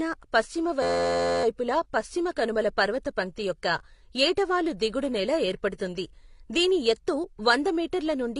పశ్చిమ వైపులా పశ్చిమ కనుమల పర్వతపంక్తి యొక్క ఏటవాలు దిగుడు నేల ఏర్పడుతుంది, దీని ఎత్తు వంద మీటర్ల నుండి